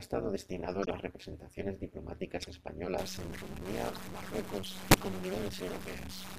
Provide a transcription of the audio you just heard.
estado destinado en las representaciones diplomáticas españolas en Rumanía, Marruecos y Comunidades Europeas.